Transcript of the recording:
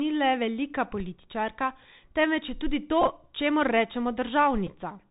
ni le velika političarka, temveč je tudi to, čemur rečemo državnica.